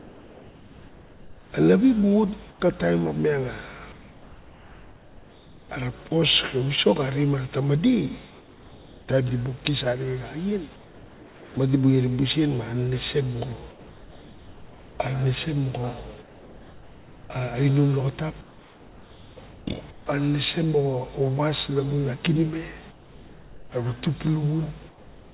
Anavi buxot ka taim opian ara pos ka wisok arixem ara tama di taim dibuk kis arixe xa aixien ma dibuk erub usen ma anenesa anenese moxa inom loxotap anenese moxo wawas lamun a ginime rawa tut puluwun